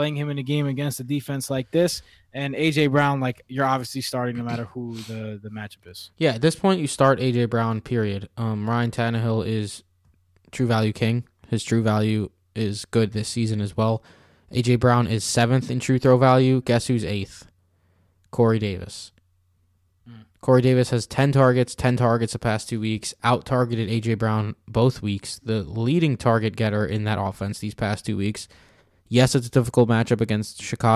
playing him in a game against a defense like this? and AJ Brown, like you're obviously starting no matter who the the matchup is. Yeah, at this point, you start AJ Brown. Period. Um, Ryan Tannehill is true value king. His true value is good this season as well. AJ Brown is seventh in true throw value. Guess who's eighth? Corey Davis. Hmm. Corey Davis has 10 targets, 10 targets the past two weeks, out targeted AJ Brown both weeks, the leading target getter in that offense these past two weeks. Yes, it's a difficult matchup against Chicago